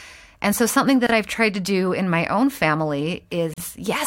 And so, something that I've tried to do in my own family is yes,